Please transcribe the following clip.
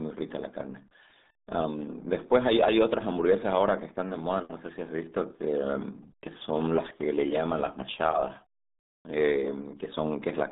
muy rica la carne. Am, después hay, hay otras hamburguesas ahora que están de moda, no sé si has visto, que, am, que son las que le llaman las machadas, eh, que son, que es la